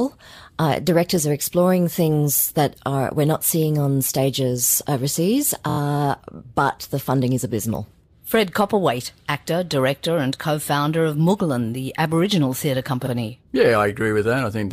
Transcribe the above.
Uh, directors are exploring things that are, we're not seeing on stages overseas, uh, but the funding is abysmal. Fred Copperwaite, actor, director, and co founder of Moogahlin, the Aboriginal theatre company. Yeah, I agree with that. I think